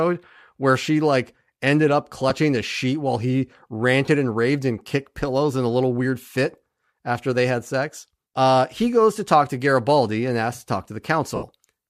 where she like ended up clutching the sheet while he ranted and raved and kicked pillows in a little weird fit after they had sex. Uh, he goes to talk to Garibaldi and asks to talk to the council.